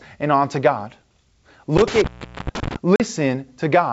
and onto God. Look Listen to God.